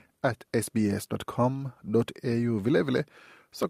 at sbs.com.au. Vilevile so